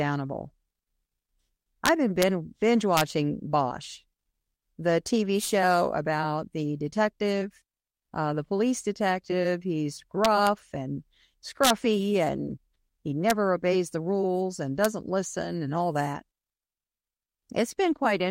unputdownable. I've been binge watching Bosch, the TV show about the detective, uh, the police detective. He's gruff and scruffy and he never obeys the rules and doesn't listen and all that. It's been quite